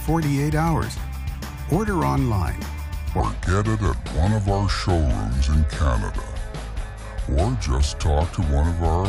48 hours. Order online or get it at one of our showrooms in Canada. Or just talk to one of our